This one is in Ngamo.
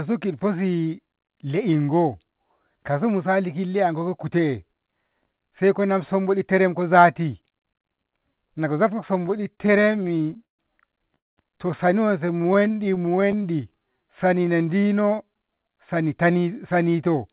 Kauso ki fozi le'ingo kauso misali ki la'yanko kute saiko namin sumbodi taarenko zatti, nako zafko sombodi terammi to sani wammi muwanɗi muwanɗi sanina dino sani sanito,